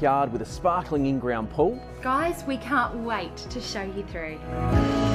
backyard with a sparkling in-ground pool. Guys, we can't wait to show you through.